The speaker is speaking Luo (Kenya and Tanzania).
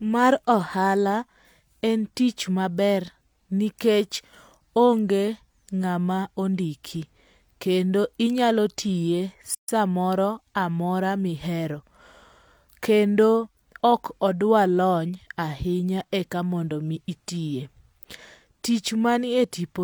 mar ohala en tich maber nikech onge ngama ondiki , kendo inyalo tiye samoro mora ma ihero, kendo ok odwa lony ahinya eka mondo itiye, tich manie